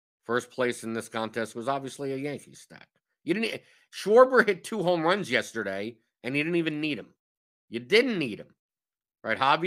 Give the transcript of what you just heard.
First place in this contest was obviously a Yankees stack. You didn't. Schwarber hit two home runs yesterday, and he didn't even need him. You didn't need him, right? Javier